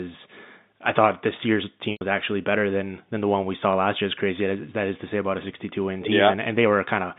I thought this year's team was actually better than than the one we saw last year. As crazy as that is to say about a 62 win team, yeah. and, and, they were kind of